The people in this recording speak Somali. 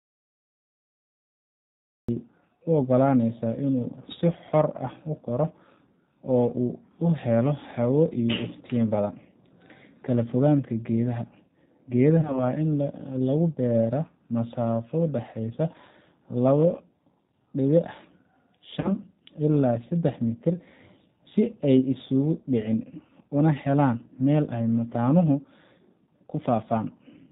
u oggolaanaysaa inuu si xor ah u koro oo uu helo hawo iyo iftiin badan. Kala fogaanta geedaha: Geedaha waa in lagu beeraa masaafo u dhaxaysa labo dhibic shan ilaa sedax mitir si ay isugu dhicin, una helaan meel ay mataanuhu